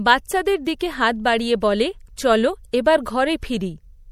বাচ্চাদের দিকে হাত বাড়িয়ে বলে, চলো, এবার ঘরে ফিরি।